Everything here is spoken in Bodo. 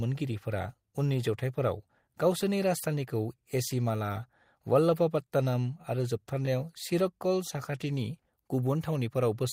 उनमोनगिरिफोरा उननि जौथाइफोराव गावसिनि राजथावनिखौ एझिमाला, वल्लभपट्टनम (वालपट्टनम) आरो जोबथारनायाव चिरक्कल, साखाथिनि गुबुन थावनिफोराव